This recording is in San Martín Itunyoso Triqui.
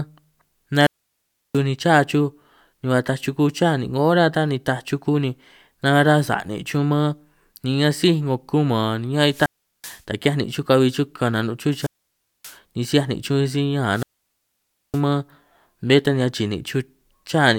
ni châ chuj ni ba taaj chuku châ ni 'ngo ora ta, ni taaj chuku ni nara sà' nìn' chuj man ni asíj 'ngo kumàn ni ñan ta ki'hiaj nìn' chuj kahui ka'anj nànὸ' chuj ni si 'hiaj nìn' chuj bin si ñan ka' man, bé ta achi'i nìn' chuj châ